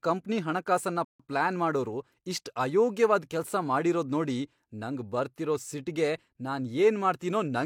company ಹಣಕಾಸನ್ನ plan ಮಾಡೋರು ಇಷ್ಟ್ ಅಯೋಗ್ಯವಾಗ್ ಕೆಲ್ಸ ಮಾಡಿರೋದ್ ನೋಡಿ ನಂಗ್ ಬರ್ತಿರೋ ಸಿಟ್ಗೆ ನಾನ್ ಏನ್ ಮಾಡ್ತೀನೋ